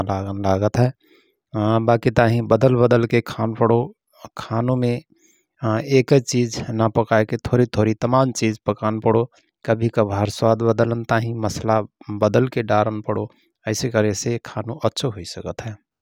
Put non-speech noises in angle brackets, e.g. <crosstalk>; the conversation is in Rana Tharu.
लागन लागत हए । <hesitation> बाके ताहीँ बदल बदलके खान पणो । खानुमे <hesitation> एकय चिझ न पकाएके थोरी–थोरी तमान चिझ पकान पणो । कवहि कभार स्वाद बदलनताहीँ मसला बदलके डारन पणो ऐसे करेसे खानु अच्छो हुई सकत हय ।